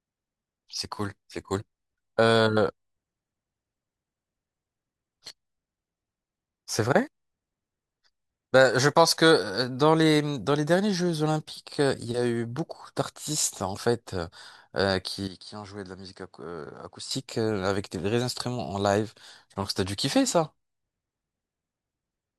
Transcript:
C'est cool, c'est cool. Euh, c'est vrai? Bah, je pense que euh, dans les, dans les derniers Jeux Olympiques, euh, il y a eu beaucoup d'artistes en fait euh, euh, qui, qui ont joué de la musique acou- euh, acoustique euh, avec des vrais instruments en live. Donc t'as dû kiffer ça.